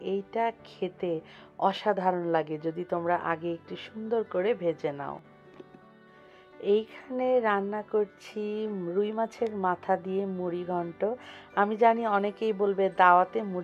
এইটা খেতে অসাধারণ লাগে যদি তোমরা আগে একটু সুন্দর করে ভেজে নাও এইখানে রান্না করছি রুই মাছের মাথা দিয়ে মুড়ি ঘন্ট আমি জানি অনেকেই বলবে দাওয়াতে মুড়ি